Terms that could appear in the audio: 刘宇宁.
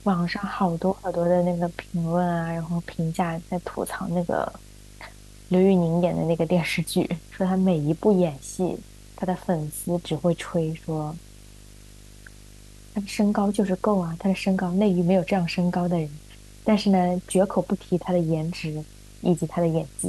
网上好多好多的那个评论啊，然后评价在吐槽那个刘宇宁演的那个电视剧，说他每一部演戏，他的粉丝只会吹说他的身高就是够啊，他的身高内娱没有这样身高的人，但是呢，绝口不提他的颜值以及他的演